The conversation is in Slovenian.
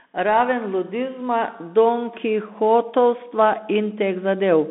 Raven ludizma, donkihotovstva in teh zadev.